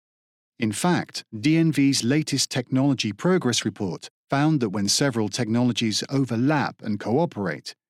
In fact, DNV's latest technology progress report found that when several technologies overlap and cooperate,